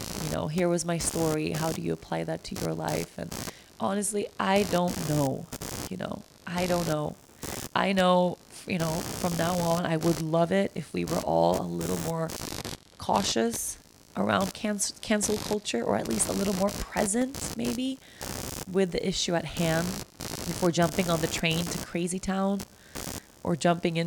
you know, here was my story. How do you apply that to your life? And honestly, I don't know, you know, I don't know. I know, you know, from now on, I would love it if we were all a little more cautious around cancel, cancel culture or at least a little more present, maybe, with the issue at hand before jumping on the train to crazy town or jumping